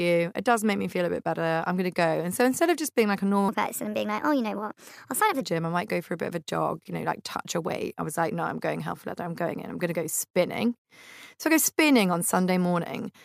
you. It does make me feel a bit better. I'm going to go. And so instead of just being like a normal person and being like, oh, you know what? I'll sign up for the gym. I might go for a bit of a jog, you know, like touch a weight. I was like, no, I'm going health led. I'm going in. I'm going to go spinning. So I go spinning on Sunday morning.